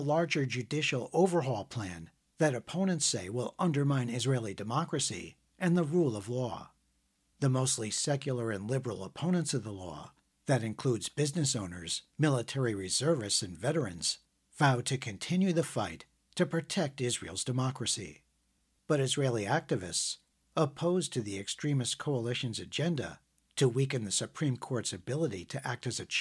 larger judicial overhaul plan that opponents say will undermine Israeli democracy and the rule of law. The mostly secular and liberal opponents of the law, that includes business owners, military reservists, and veterans, vowed to continue the fight to protect Israel's democracy. But Israeli activists, opposed to the extremist coalition's agenda to weaken the Supreme Court's ability to act as a